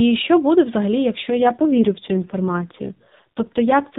І що буде взагалі, якщо я повірю в цю інформацію? Тобто, як це